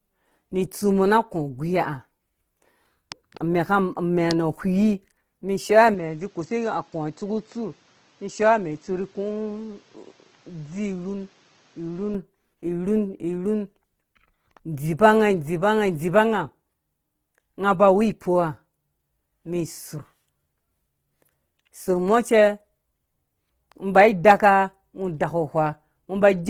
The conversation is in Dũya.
Ni tsu mɔ na kɔ guyaha amɛka amɛnɔ whii mɛn shei amɛ zi koshu akũ tsuku tsur ni shai amɛ ni ku udzi rhun rhun irhun rhundzipa nga dzipa nga dzipa nga ba awu pooa mɛn surh so mɔcɛ ngɔ ba alake ngɔ daku wha ndɔ ba